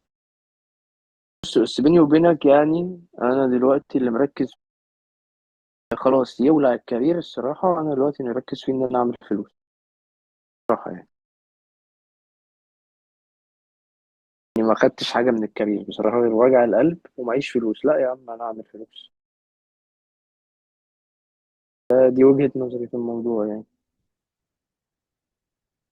بص بس بيني وبينك يعني انا دلوقتي اللي مركز فيه خلاص يولع الكارير الصراحه انا دلوقتي اللي مركز فيه ان انا اعمل فلوس صراحه يعني ما خدتش حاجه من الكارير بصراحه غير وجع القلب ومعيش فلوس لا يا عم انا اعمل فلوس ده دي وجهه نظري في الموضوع يعني